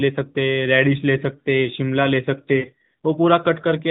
ले सकते रेडिश ले सकते शिमला ले सकते वो पूरा कट करके